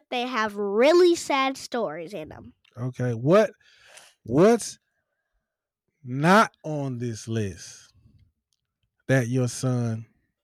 they have really sad stories in them. Okay, what what's not on this list that your son